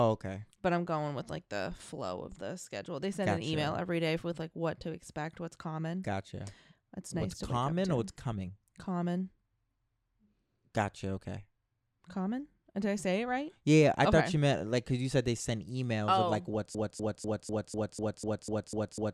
Oh, okay but I'm going with like the flow of the schedule. They send an email every day with like what to expect, what's common. Gotcha. That's nice. what's to common or what's coming? common? Gotcha. Okay. Common? Did I say it right? Yeah, I Okay. thought you meant like because you said they send emails Oh. of like oh. what's